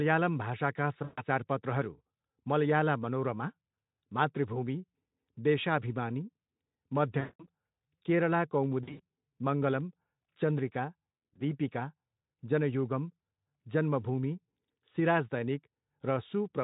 मलयालम भाषाका समाचारपत्रहरू मलयाला मनोरमा, मातृभूमि, देशाभिमानी, मध्यमम्, केरला कौमुदी, मङ्गलम्, चन्द्रिका, दीपिका, जनयुगम्, जन्मभूमि, सिराज दैनिक र